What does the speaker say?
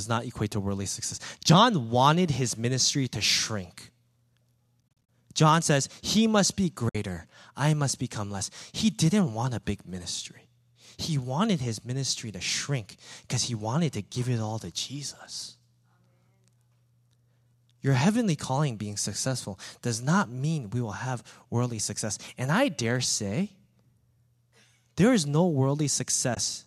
not equate to worldly success. John wanted his ministry to shrink. John says, He must be greater, I must become less. He didn't want a big ministry. He wanted his ministry to shrink because he wanted to give it all to Jesus. Your heavenly calling being successful does not mean we will have worldly success. And I dare say, there is no worldly success